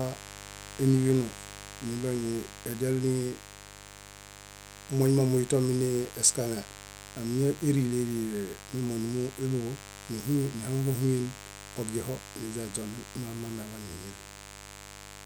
éniġenue nembeniedial niimoñ momuĩtomi nii eskalẽe. Ámiñarilerile mimoñ númueluḃo, níhuyen, níhaŋuġahuyen ogiho niźaiźonen mamami aḃanihien.